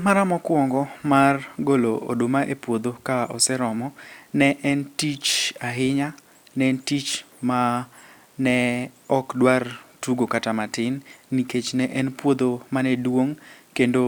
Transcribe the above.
mara mokwongo mar golo oduma e puodho ka oseromo ne en tich ahinya, ne en tich mane okdwar tugo kata matin nikech ne en puodho mane duong'